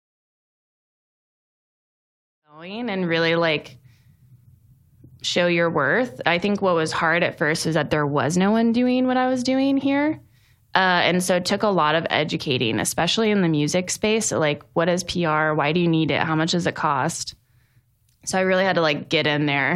into it. You kind of just have to like keep going and really like show your worth. I think what was hard at first is that there was no one doing what I was doing here. Uh, and so it took a lot of educating, especially in the music space. Like, what is PR? Why do you need it? How much does it cost? So I really had to like get in there